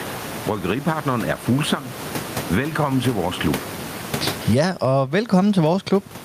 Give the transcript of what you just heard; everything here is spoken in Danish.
Bryggeripartneren er Fuglsang. Velkommen til vores klub. Ja, og velkommen til vores klub.